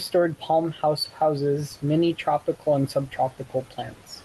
restored Palm House houses many tropical and subtropical plants.